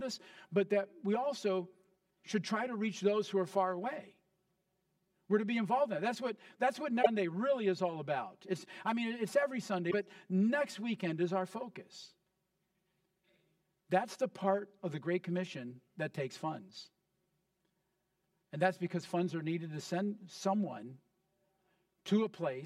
us, but that we also should try to reach those who are far away. We're to be involved in that. That's what, that's what next Sunday really is all about. It's, I mean, it's every Sunday, but next weekend is our focus. That's the part of the Great Commission that takes funds. And that's because funds are needed to send someone to a place,